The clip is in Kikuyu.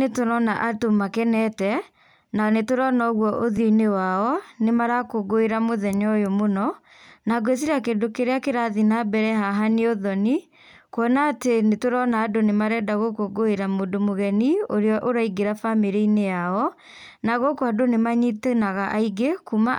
nĩ tũrona andũ makenete na nĩ tũrona ũguo ũthiũ-inĩ wao, nĩ marakũngũĩra mũthenya ũyũ mũno na ngwĩciria kĩndũ kĩrĩa kĩrathiĩ nambere haha nĩ ũthoni. Kuona atĩ nĩ tũrona andũ nĩ marenda gũkũngũĩra mũndũ mũgeni ũrĩa ũraingĩra bamĩrĩ-inĩ yao. Na gũkũ andũ nĩ manyitanaga aingĩ kuuma